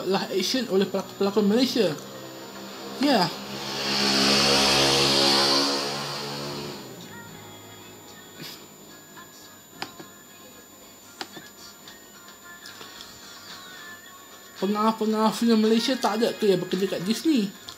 live action oleh pelakon-pelakon Malaysia Yeah. Pengarah-pengarah filem Malaysia tak ada ke yang bekerja kat Disney?